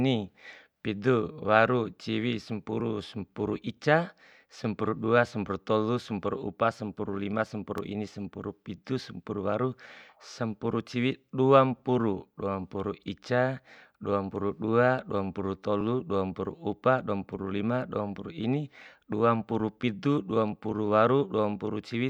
ini, pidu, waru, ciwi, sampuru, sampuru ica, sampuru dua, sampuru tolu, sampuru upa, sampuru lima, ampuru ini, sampuru pidu, sampuru waru, sampuru ciwi, duapuru, duapuru ica, duapuru dua, duapuru tolu, duapuru upa, duapuru lima, duapuru ini, duapuru pidu, duapuru waru, duapuru ciwi,